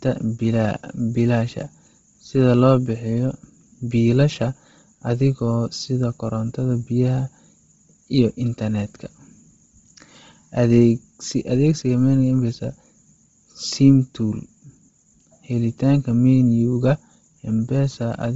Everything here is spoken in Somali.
Biilasha: Sida loo bixiyo biilasha adeegyada sida korontada, biyaha, iyo internet-ka. Adeegsiga Menu ga M-PESA SIM Toolkit: Helitaanka menu ga M-PESA